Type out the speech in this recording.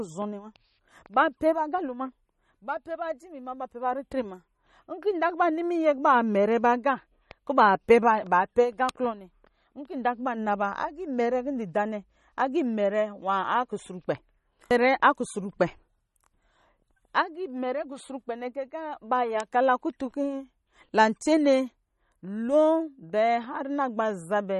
kuzɔ nɛ wa ba pɛba aga lo ma ba pɛba ajimi ma ba piba ritre ma nkɔ idan kɔ ba nini muya kɔ ba mɛrɛ ba aga kɔ ba pɛ ba pɛ aga klɔ nɛ nkɔ idan kɔ aga imɛra kɔ ndɔ daka kɔ nɛ imɛrɛ akusrukpɛ aga imɛrɛ akuskrupɛ nɔ kɔ kɔ la tsene lon bɛ har ɔ na gba zabɛ